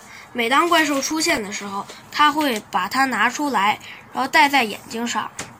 每当怪兽出现的时候，他会把它拿出来，然后戴在眼睛上。